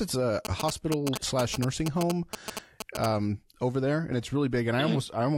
it's a hospital slash nursing home, um, over there and it's really big and I mm-hmm. almost I